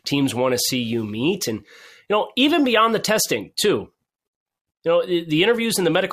teams want to see you meet and you know, even beyond the testing, too. You know, the interviews and the medicals